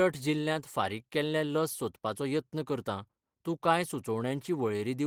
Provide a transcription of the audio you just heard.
जिल्ल्यांत फुारीक केल्लें लस सोदपाचो यत्न करतां, तूं कांय सुचोवण्यांची वळेरी